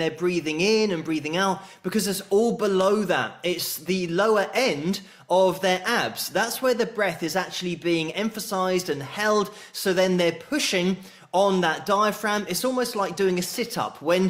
they're breathing in and breathing out because it's all below that. It's the lower end of their abs. That's where the breath is actually being emphasized and held. So then they're pushing on that diaphragm. It's almost like doing a sit up when